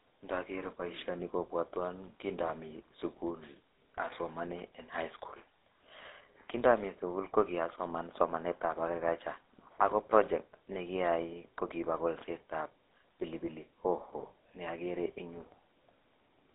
Ngakeer boisioni kobwatwa amii sukul asomani eng high school kingamii sukul kokiaae agriculture ako project nekiaai kokibo kolsetab pilipilihoho neakere ing yu.